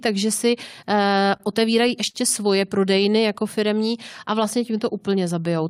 takže si eh, otevírají ještě svoje prodejny jako firemní a vlastně tím to úplně zabijou.